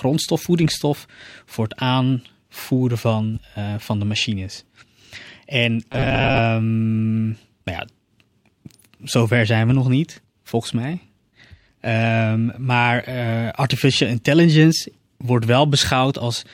grondstof, voedingsstof voor het aanvoeren van, van de machines. En ehm, nou ja, zover zijn we nog niet, volgens mij. maar artificial intelligence wordt wel beschouwd als